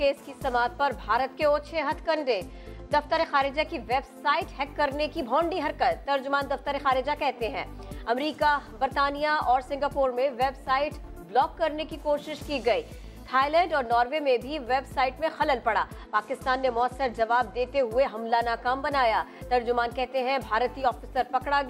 case کی سماعت پر بھارت کے اوچھے ہتھ کنڈے دفتر خارجہ کی ویب سائٹ ہیک کرنے کی بھونڈی حرکت ترجمان دفتر خارجہ کہتے ہیں امریکہ برطانیہ اور سنگاپور میں ویب سائٹ بلاک کرنے کی کوشش کی گئی تھائی لینڈ اور ناروے میں بھی ویب سائٹ میں خلل پڑا پاکستان نے مؤثر جواب دیتے ہوئے حملہ ناکام بنایا ترجمان کہتے ہیں بھارتی آفیسر پکڑا